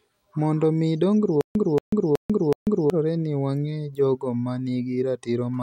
Mondo mi dongruok dwarore ni wang'e jogo ma nigi ratiro